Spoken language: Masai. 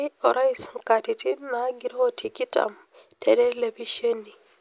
orais katitin naagiro tikitim tetelipeshine.